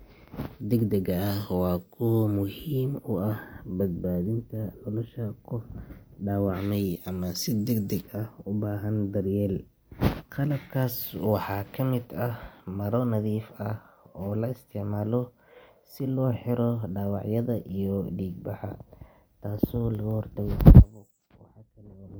degdegga ah waa kuwa muhiim u ah badbaadinta nolosha qof dhaawacmay ama si degdeg ah u baahan daryeel. Qalabkaas waxaa ka mid ah maro nadiif ah oo la isticmaalo si loo xiro dhaawacyada iyo dhiigbaxa, taasoo looga hortago caabuq. Waxaa kale oo